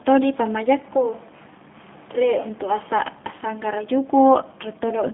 mentodo i pammaja ku rie untuk assa-assanggara juku' rie todo